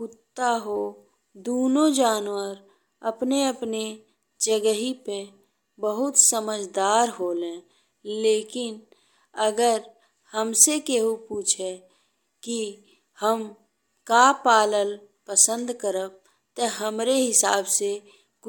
कुत्ता हो दुनो जानवर अपन-अपन जगहि पे बहुत समझदार होले लेकिन अगर हमसे केहू पूछे कि हम का पालल पसंद करब ते हमरे हिसाब से